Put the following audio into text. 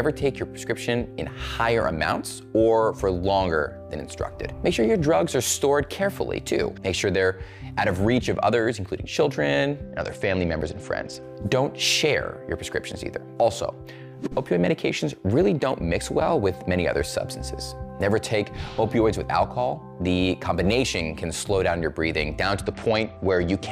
take your prescription in higher amounts or for longer than instructed. Make sure your drugs are stored carefully too. Make sure they're out of reach of others, including children and other family members and friends. Don't share your prescriptions either. Also, opioid medications really don't mix well with many other substances. Never take opioids with alcohol. The combination can slow down your breathing down to the point where you